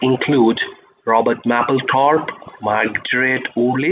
include: Robert Mapplethorpe, Margret Urlich,